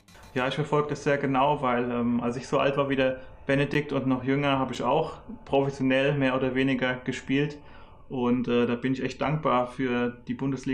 Ja, ich verfolge das sehr genau, weil ähm, als ich so alt war wie der Benedikt und noch jünger, habe ich auch professionell mehr oder weniger gespielt. Und äh, da bin ich echt dankbar für die